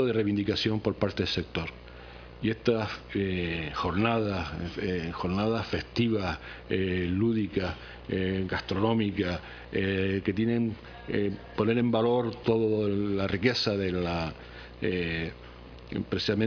de reivindicación por parte del sector. Y estas eh, jornadas, jornadas festivas, lúdicas, gastronómicas, que tienen poner en valor toda la riqueza de la